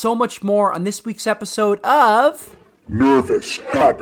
so much more on this week's episode of Nervous Habits.